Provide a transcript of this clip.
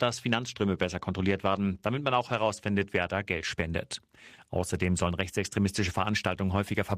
dass Finanzströme besser kontrolliert werden, damit man auch herausfindet, wer da Geld spendet. Außerdem sollen rechtsextremistische Veranstaltungen häufiger